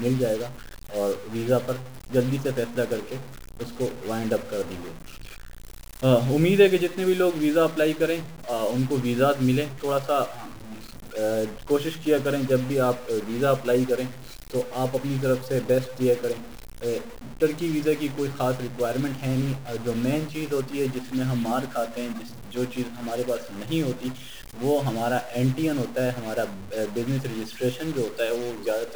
मिल जाएगा और वीज़ा पर जल्दी से फ़ैसला करके उसको वाइंड अप कर देंगे। उम्मीद है कि जितने भी लोग वीज़ा अप्लाई करें आ, उनको वीज़ाज़ मिलें। थोड़ा-सा आ, हाँ, कोशिश किया करें जब भी आप वीज़ा अप्लाई करें, तो आप अपनी तरफ से बेस्ट दिया करें। टर्की वीज़ा की कोई ख़ास रिक्वायरमेंट है नहीं जो मेन चीज़ होती है जिसमें हम मार खाते हैं, जिस जो चीज़ हमारे पास नहीं होती, वो हमारा एनटीएन होता है, हमारा बिज़नेस रजिस्ट्रेशन जो होता है, वो ज़्यादातर